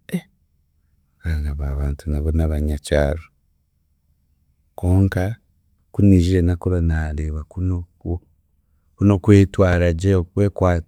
eeh aba bantu nabo n'abanyakyaro, konka, ku niijire ndakura naareeba kunoku kunokwetwara gye, okwekwatagye,